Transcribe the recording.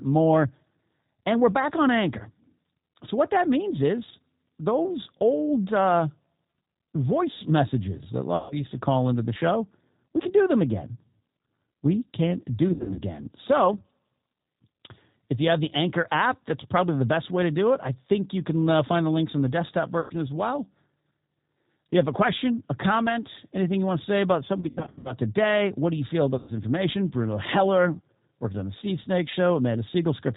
more. And we're back on Anchor. So what that means is those old uh, voice messages that a lot you used to call into the show – we can do them again. We can do them again. So, if you have the Anchor app, that's probably the best way to do it. I think you can uh, find the links in the desktop version as well. If you have a question, a comment, anything you want to say about something we talked about today? What do you feel about information? Bruno Heller, working on the Sea Snake Show, Amanda Segel scripting